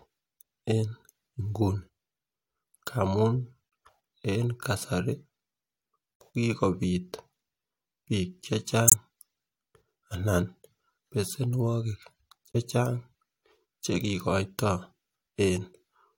en inguni amun en kasari ko kokopit bik chechang anan besenuokik chechang chekikoito en